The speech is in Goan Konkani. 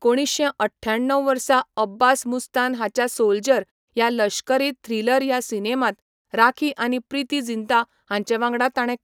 एकुणीश्शें अठ्याण्णव वर्सा अब्बास मुस्तान हाच्या 'सोल्जर' ह्या लश्करी थ्रिलर ह्या सिनेमांत राखी आनी प्रीती जिंता हांचे वांगडा ताणें